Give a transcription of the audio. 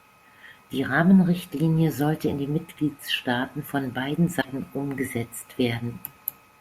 Die Rahmenrichtlinie sollte in den Mitgliedstaaten von beiden Seiten umgesetzt werden.